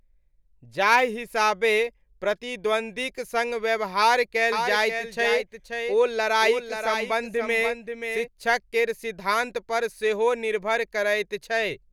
जाहि हिसाबे प्रतिद्वन्द्वीक सङ्ग व्यवहार कयल जायत छै ओ लड़ाइक सम्बन्धमे शिक्षक केर सिद्धान्तपर सेहो निर्भर करैत छै।